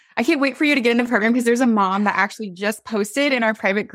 I can't wait for you to get into the program because there's a mom that actually just posted in our private